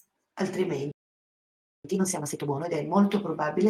Altrimenti non si ha un assetto buono ed è molto probabile